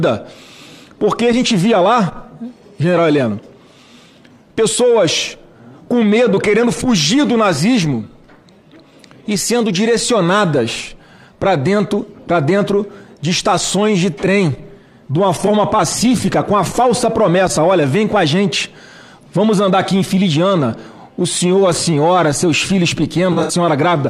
Porque a gente via lá, general Heleno, pessoas com medo, querendo fugir do nazismo e sendo direcionadas para dentro, dentro de estações de trem, de uma forma pacífica, com a falsa promessa: olha, vem com a gente, vamos andar aqui em Filidiana, o senhor, a senhora, seus filhos pequenos, a senhora grávida,